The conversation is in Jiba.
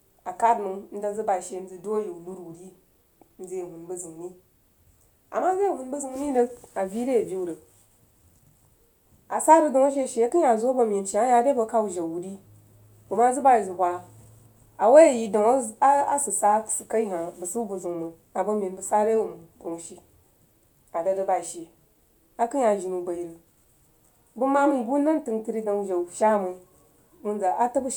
A khad mang ndad zəg bai she nzəg dugh ayau laruh wuh nzə yeh huru buh ziun ri amah zəg ya huun buh ziun ri rig a vii re aviu rig a sah rig daun ashe she akəinhah azoh abo men she amah yaa dri boh khaw janu ri bəg mah zəg bai zəg whah a woi a yi daun a sah a sid kai hah bəg sid wuh buziun mang abo men bəg sah re wuh buh ziun mang a dand zəg bai she akəinhah jini wuh baih rig bəg maam məi buh nantəng tri daun jau shaa məi wunzaa akəbbah